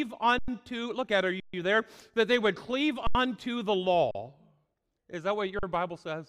unto, look at, are you there? That they would cleave unto the law. Is that what your Bible says?